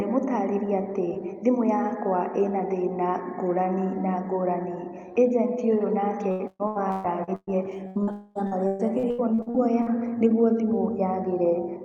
ndĩmũtaarĩrie atĩ, thimũ yakwa ĩna thĩna ngũrani na ngũrani. ĩnjenti ũyũ nake no andarĩrie makinya marĩa njagĩrĩirwo ni kuoya, nĩguo thimũ yagĩre.